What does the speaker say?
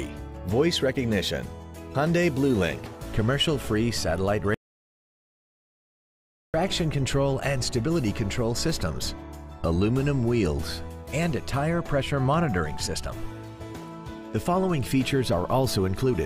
voice recognition, Hyundai BlueLink, commercial-free satellite traction control and stability control systems, aluminum wheels, and a tire pressure monitoring system. The following features are also included